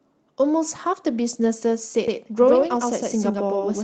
almost half the businesses said growing outside Singapore was a low